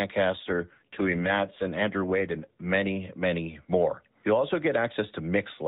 Lancaster, Tue Madsen, Andrew Wade, and many, many more. You'll also get access to MixLab,